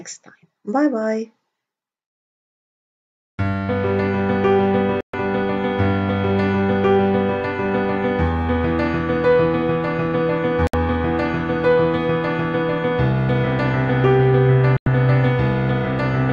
next time. Bye bye!